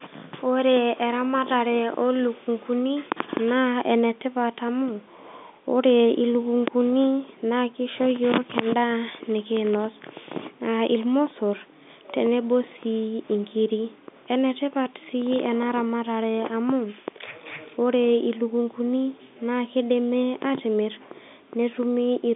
Ore eramatare olukunguni naa enetipat amu ore ilukungu ni naa kisho iyiok endaa nikinos aa irmosor tenebo sii inkir . Enetipat sii enaramatare amu ore ilukunguni naa kidimi atimir netumi